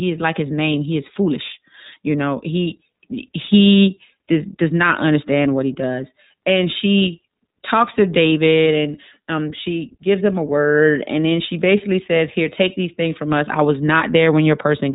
He is like his name, he is foolish. You know, he he does does not understand what he does. And she talks to David and um, she gives him a word. And then she basically says, Here, take these things from us. I was not there when your person